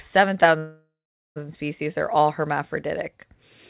seven thousand species are all hermaphroditic.